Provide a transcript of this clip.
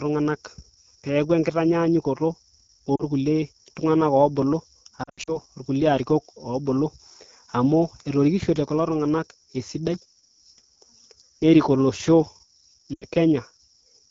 tung'anak peeku enkitanyaanyukoto orkulie tung'anak oobulu arashu irkulie arikok oobulu amu etorikishote kulo tung'anak esidai, nerik olosho kenya,